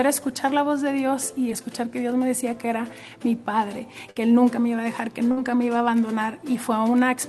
escuchar la voz de Dios y escuchar que Dios me decía que era mi Padre, que Él nunca me iba a dejar, que nunca me iba a abandonar y fue una